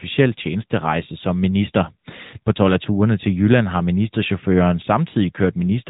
officiel tjenesterejse som minister. På 12 af turene til Jylland har ministerchaufføren samtidig kørt